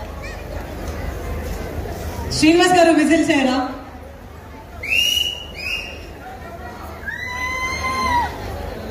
Srinivas garu whistle cheyra.